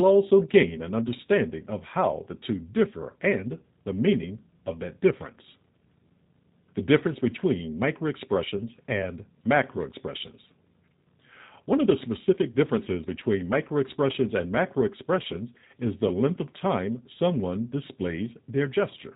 also gain an understanding of how the two differ and the meaning of that difference. The difference between microexpressions and macroexpressions. One of the specific differences between microexpressions and macroexpressions is the length of time someone displays their gesture.